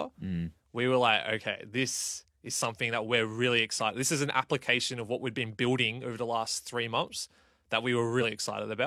Mm. We were like, okay, this is something that we're really excited. This is an application of what we've been building over the last three months that we were really excited